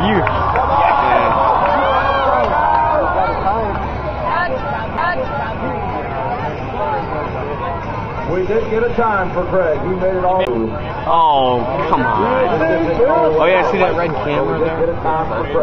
you. We did get a time for Craig. He made it all the through. Oh, come on. Oh, yeah, see that red camera there? We did get a time for